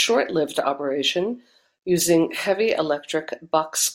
short-lived operation using heavy-electric boxcab